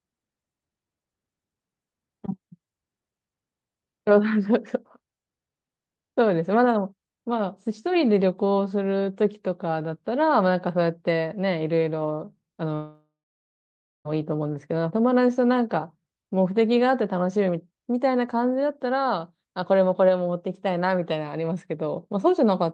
そうそうそうそうです。まだ、まあ、一人で旅行するときとかだったら、まあなんかそうやってね、いろいろ、あの、もいいと思うんですけど、友達となんか、目的があって楽しみみみたいな感じだったら、あ、これもこれも持ってきたいな、みたいなのありますけど、まあそうじゃなかっ